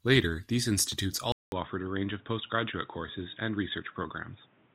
Later, these institutes also offered a range of postgraduate courses and research programs.